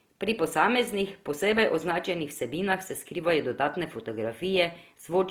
Pri posameznih, posebej označenih vsebinah se skrivajo dodatne fotografije,